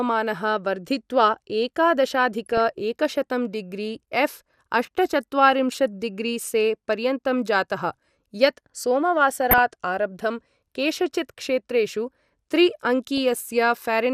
तापमानः वर्धित्वा एकादशाधिक एकशतं डिग्रि एऴ् अष्टचत्वारिंशत् डिग्रि से पर्यन्तं जातः, यत् सोमवासरात् आरब्धं केषुचित् क्षेत्रेषु त्रि अङ्कीयस्य